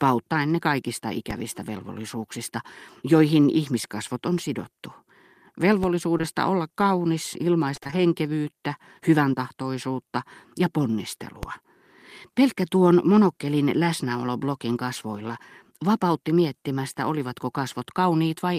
vapauttaen ne kaikista ikävistä velvollisuuksista, joihin ihmiskasvot on sidottu. Velvollisuudesta olla kaunis, ilmaista henkevyyttä, hyvän tahtoisuutta ja ponnistelua. Pelkkä tuon monokkelin läsnäolo blokin kasvoilla vapautti miettimästä, olivatko kasvot kauniit vai